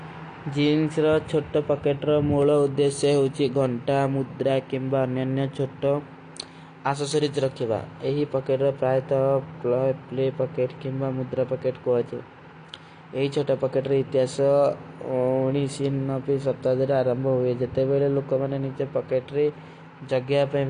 ଜୀନ୍ସ ଚୋଟୋ ପକେଟ ରୋ ମୂଲ ଉଦ୍ଧେଶେ ହୋଚୀ ଗଂଟା, ମୁଦ୍ରା କେଂବା ନିଯନ୍ଯ ଚୋଟୋ ଆସସରିଜ ରଖେବା। ଯହୀ ପକେଟ ରୋ ପ୍ରାଯତା ପ୍ଲେପ୍ଲେ ପକେଟ କେଂବା ମୁଦ୍ରା ପକେଟ କୋ ଆଜେ। ଯହୀ ଚୋଟୋ ପକେଟ ରୋ ଇତ୍ଯାସ ଉନ୍ନୀସୋ ସତ୍ତାନଵେ ଅପ୍ତାଜର ଆରମ୍ବ ହୁଏ। ତେ ଵିଡେ ଲୁକମାନେ ନୀଚେ ପକେଟ ରେ ଜଗ୍ଯା ପାଈଂ